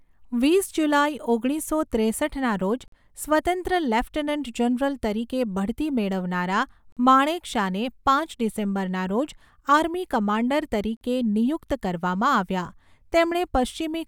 વીસ જુલાઈ, ઓગણીસો ત્રેસઠના રોજ સ્વતંત્ર લેફ્ટનન્ટ જનરલ તરીકે બઢતી મેળવનારા માણેકશાને પાંચ ડિસેમ્બરના રોજ આર્મી કમાન્ડર તરીકે નિયુક્ત કરવામાં આવ્યા, તેમણે પશ્ચિમી